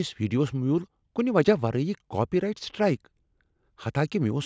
Videos میول کُنہِ وجہ ورٲے کاپی رائٹ سٹرائیک۔ حتاکِہ مےٚ اوس